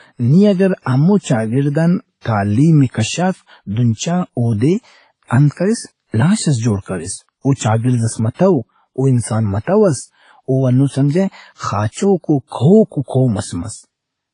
نی اگر ہمو چاگڑد ان تعلیم ئے کشاس دہن چا اودے انت کریس؟ لاش ئس جوڑ کریس۔ او چاگڑد ئس متو۔ او انسان متوس۔ او ہندن سمجھہ خاچوکو، کہوکو قومس مس۔